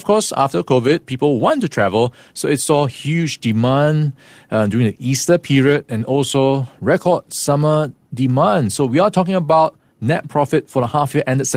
course, after COVID, people want to travel. So it saw huge demand uh, during the Easter period and also record summer demand. So we are talking about net profit for the half year ended